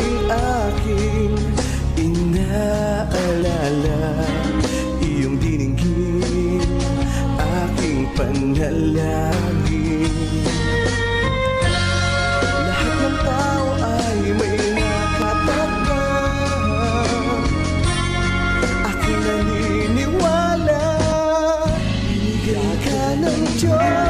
aking inaalala